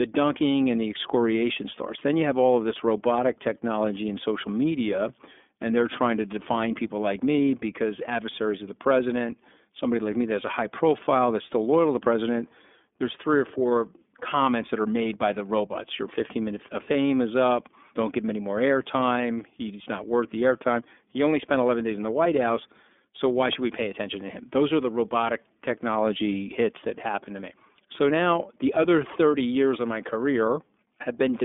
the dunking and the excoriation starts. Then you have all of this robotic technology and social media, and they're trying to define people like me because adversaries of the president, somebody like me that's a high profile, that's still loyal to the president. There's three or four comments that are made by the robots. Your 15 minute of fame is up. Don't give him any more airtime. He's not worth the airtime. He only spent 11 days in the White House, so why should we pay attention to him? Those are the robotic technology hits that happened to me. So now the other 30 years of my career have been